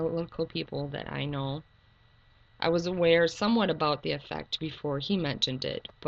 analytical people that I know. I was aware somewhat about the effect before he mentioned it,